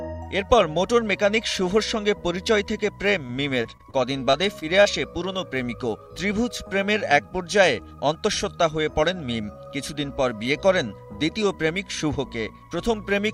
এরপর motor mechanic শুভর সঙ্গে পরিচয় থেকে প্রেম মিমের কদিন বাদে ফিরে আসে পুরনো প্রেমিকও ত্রিভুজ প্রেমের এক পর্যায়ে অন্তঃসত্ত্বা হয়ে পড়েন মিম কিছুদিন পর বিয়ে করেন দ্বিতীয় প্রেমিক শুভকে প্রথম প্রেমিক